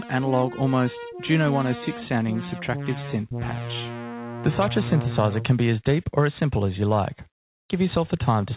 analog, almost Juno 106 sounding subtractive synth patch. The Sytrus synthesizer can be as deep or as simple as you like. Give yourself the time to